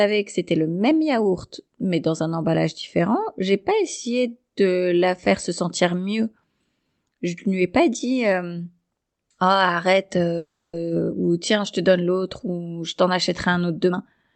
savais que c'était le même yaourt, mais dans un emballage différent, j'ai pas essayé de la faire se sentir mieux. Je ne lui ai pas dit euh, ah arrête euh, ou tiens je te donne l'autre ou je t'en achèterai un autre demain.